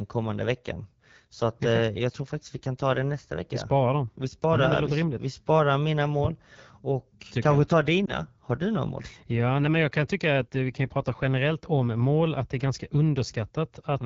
kommande veckan. Så att, okay. Eh, jag tror faktiskt vi kan ta det nästa vecka. Vi sparar dem. Vi sparar, mm, vi, vi, sparar mina mål och Tycker kanske tar dina. Har du några mål? Ja, nej, men jag kan tycka att vi kan prata generellt om mål, att det är ganska underskattat. Att,